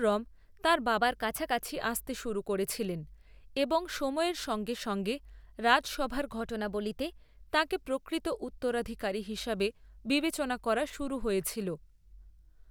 তাঁর বাবার কাছাকাছি আসতে শুরু করেছিলেন এবং সময়ের সঙ্গে সঙ্গে রাজসভার ঘটনাবলীতে তাঁকে প্রকৃত উত্তরাধিকারী হিসাবে বিবেচনা করা শুরু হয়েছিল।